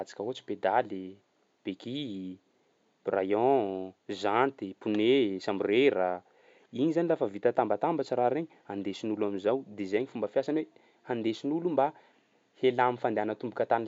alantsika ohatsy pedaly, beky, b- rayon, janty, pnu, chambre air. Igny zany lafa vita tambatambatsy raha regny andesin'olo am'zao de zay ny fomba fiasany hoe handesin'olo mba hiala am'fandehanan-tomboky an-tany